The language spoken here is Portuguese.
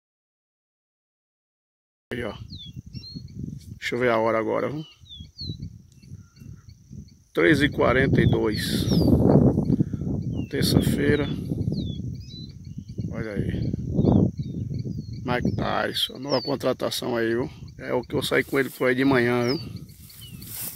Aí, ó. Deixa eu ver a hora agora, viu? 3h42. Terça-feira. Olha aí. Mike Tyson. A nova contratação aí, viu? É o que eu saí com ele foi de manhã, viu?